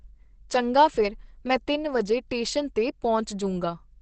ਚੰਗਾ ਫਿਰ ਮੈਂ ਤਿੰਨ ਵਜੇ ਟੇਸ਼ਨ ਤੇ ਪਹੁੰਚ ਜੂੰਗਾ.